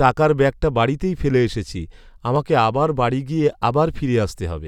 টাকার ব্যাগটা বাড়িতেই ফেলে এসেছি। আমাকে আবার বাড়ি গিয়ে আবার ফিরে আসতে হবে।